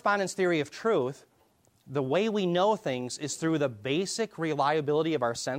theory of truth, the way we know things is through the basic reliability of our sense